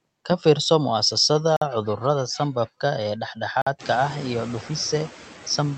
Ka fiirso Mu'asasada Cudurada Sambabka ee Dhexdhexaadka ah iyo Diffuse